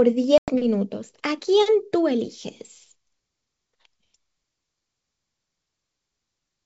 por 10 minutos, ¿a quién tú eliges?